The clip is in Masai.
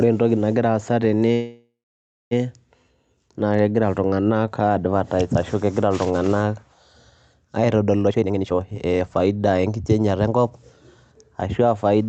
Ore entoki nagira aasa tene naake egira iltung'anak aiadvertise ashu kegira iltung'anak aitodolu ashu aiteng'enisho e faida enkichangeata enkop ashu a faida